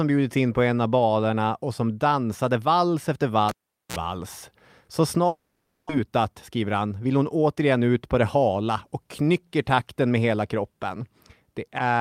som bjudits in på en av balerna och som dansade vals efter vals vals. Så snart slutat, skriver han, vill hon återigen ut på det hala och knycker takten med hela kroppen. Det är,